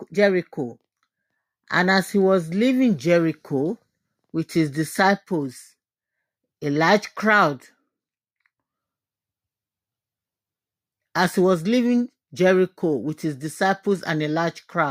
Jericho, and as he was leaving Jericho with his disciples, a large crowd As he was leaving Jericho with his disciples and a large crowd,